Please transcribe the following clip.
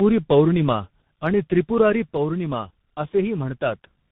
पौर्णिमा आणि त्रिपुरारी पौर्णिमा असेही म्हणतात.